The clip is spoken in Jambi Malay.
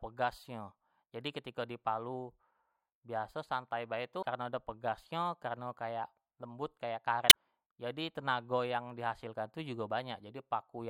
pegas nyo, jadi ketiko dipalu biaso santai bae kareno do pegasnyo, kareno kayak lembut, kayak ado karet tenago yang dihasilkan itu jugo banyak jadi paku